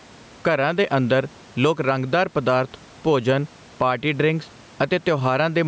ਘਰਾਂ ਦੇ ਅੰਦਰ, ਲੋਕ ਰੰਗਦਾਰ ਪਦਾਰਥ, ਭੋਜਨ, ਪਾਰਟੀ ਡ੍ਰਿੰਕਸ ਅਤੇ ਤਿਉਹਾਰਾਂ ਦੇ